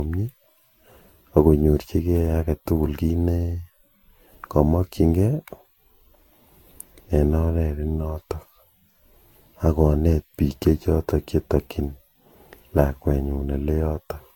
komye ak konyorchigei age tugul kiit ne kamakchingei en oret ne notok. Ak konet piik che chotok che takchin lakwenyun ole yotok